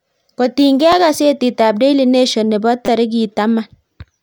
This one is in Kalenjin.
kotiny ge ak gazetit ab daily nation nebo tarik taman